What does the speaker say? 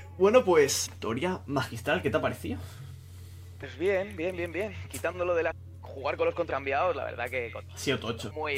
bueno, pues, victoria magistral, ¿qué te ha parecido? Pues bien, bien, bien, bien. Quitándolo de la jugar con los controles cambiados, la verdad que. Ha sido tocho, Muy